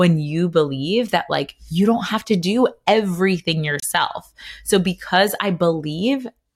when you believe that, like, you don't have to do everything yourself. So, because I believe